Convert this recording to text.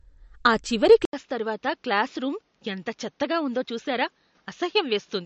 ఆ చివరి క్లాస్ తర్వాత క్లాసురూమ్ ఎంత చెత్తగా ఉందో చూశారా? అసహ్యం వేస్తోంది.